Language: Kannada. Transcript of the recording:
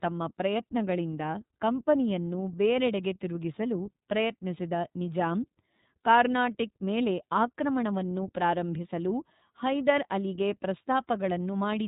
ತಮ್ಮ ಪ್ರಯತ್ನಗಳಿಂದ ಕಂಪನಿಯನ್ನು ಬೇರೆಡೆಗೆ ತಿರುಗಿಸಲು ಪ್ರಯತ್ನಿಸಿದ ನಿಜಾಮ್, ಕಾರ್ನಾಟಿಕ್ ಮೇಲೆ ಆಕ್ರಮಣವನ್ನು ಪ್ರಾರಂಭಿಸಲು ಹೈದರ್ ಅಲಿಗೆ ಪ್ರಸ್ತಾಪಗಳನ್ನು ಮಾಡಿದರು.